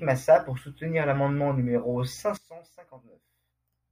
Massat, pour soutenir l’amendement numéro cinq cent cinquante-neuf.